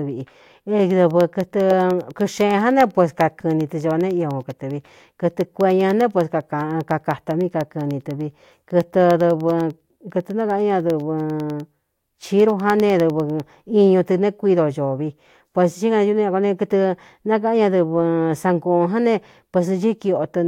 viꞌi édɨvɨ kɨtɨ kɨxeen ján né pus kakɨɨni tɨ cō ne io o kɨtɨ vi kɨtɨ kuee ñɨ̄ né pues kakātā mí kakɨɨni tɨ vi kɨɨɨkɨtɨ nákaꞌan ñadɨvɨ chiru ján ne dɨvɨ iñu tɨ né kuído ñoo vi puesa í kanún ña ko ne kɨtɨ nákaꞌan ñadɨvɨ sangūūn ján ne pesɨchɨ kio tɨ